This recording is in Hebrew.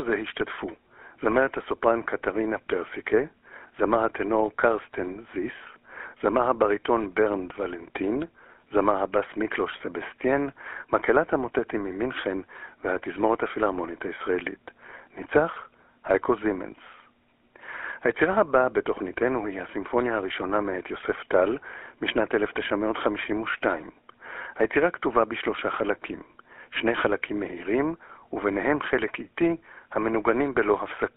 זה השתתפו זמרת הסופרן קטרינה פרסיקה, זמר הטנור קרסטן זיס, זמר הבריטון ברנד ולנטין, זמר הבס מיקלוש סבסטיאן, מקהלת המוטטים ממינכן והתזמורת הפילהרמונית הישראלית. ניצח הייקו זימנס. היצירה הבאה בתוכניתנו היא הסימפוניה הראשונה מאת יוסף טל, משנת 1952. היצירה כתובה בשלושה חלקים, שני חלקים מהירים, וביניהם חלק איטי, המנוגנים בלא הפסקה.